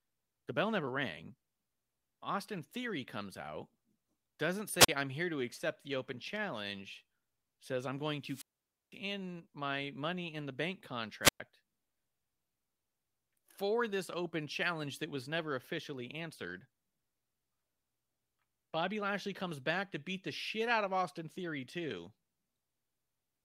The bell never rang. Austin Theory comes out, doesn't say, I'm here to accept the open challenge, says, I'm going in my money in the bank contract for this open challenge that was never officially answered. Bobby Lashley comes back to beat the shit out of Austin Theory, too.